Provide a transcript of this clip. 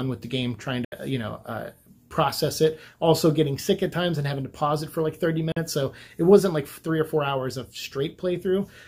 with the game trying to you know uh, process it also getting sick at times and having to pause it for like 30 minutes so it wasn't like three or four hours of straight playthrough